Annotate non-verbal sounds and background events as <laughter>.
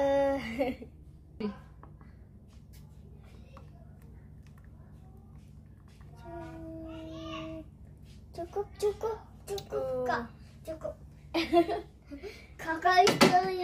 Uh. cukup, cukup, cukup, kak cukup <laughs> kakak itu